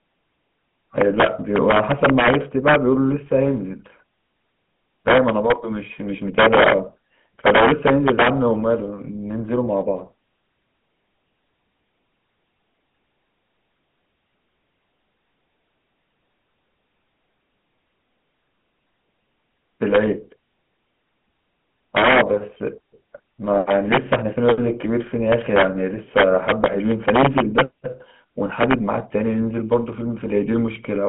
آه، لا بي- وعلى حسب ما عرفت بقى بيقولوا لسه هينزل فاهم انا برضو مش مش متابع قوي فلو لسه هينزل يا عم وماله ننزلوا مع بعض في العيد اه بس ما يعني لسه احنا فين الولد الكبير فين يا اخي يعني لسه حبة حلوين فننزل ده ونحدد ميعاد تاني ننزل برضو فيلم في العيد إيه المشكلة